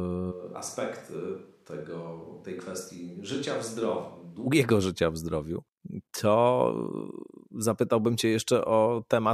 y, aspekty tego, tej kwestii życia w zdrowiu, długiego życia w zdrowiu, to zapytałbym Cię jeszcze o temat,